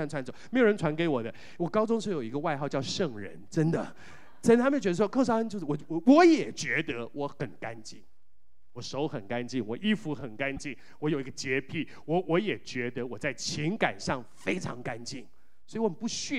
传传走，没有人传给我的。我高中候有一个外号叫圣人，真的。所以他们觉得说，柯少恩就是我，我我也觉得我很干净，我手很干净，我衣服很干净，我有一个洁癖，我我也觉得我在情感上非常干净，所以我们不屑，